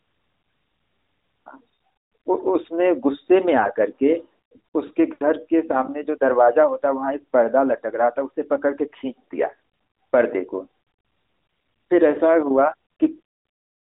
उ- उसने गुस्से में आकर के उसके घर के सामने जो दरवाजा होता है वहां एक पर्दा लटक रहा था उसे पकड़ के खींच दिया पर्दे को फिर ऐसा हुआ कि